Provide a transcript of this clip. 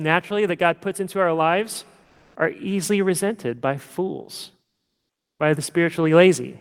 naturally that God puts into our lives are easily resented by fools, by the spiritually lazy.